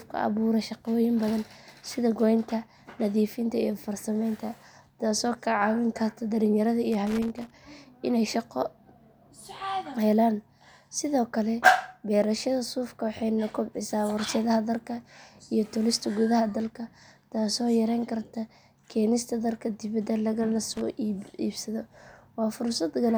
abuuraa shaqooyin badan sida goynta, nadiifinta iyo farsamaynta taasoo ka caawin karta dhalinyarada iyo haweenka inay shaqo helaan. Sidoo kale beerashada suufka waxay kobcisaa warshadaha dharka iyo tolista gudaha dalka taasoo yareyn karta keenista dharka dibadda lagala soo iibsado. Waa fursad